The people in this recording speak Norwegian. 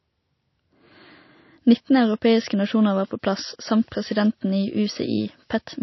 19 europeiske nasjoner var på plass, samt presidenten i UCI, Pat